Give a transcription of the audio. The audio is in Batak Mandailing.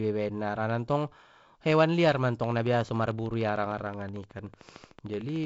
iba ibaenna harana ntong hewan liar mantong na biaso marburu i arang arangan i kan, jadi